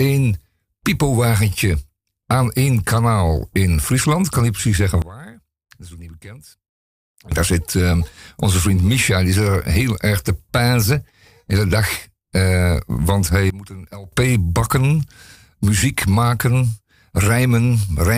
één Pipowagentje aan één kanaal in Friesland. Kan niet precies zeggen waar. Dat is ook niet bekend. En daar zit eh, onze vriend Misha, die is er heel erg te pazen in de dag. Eh, want hij moet een LP bakken, muziek maken, rijmen,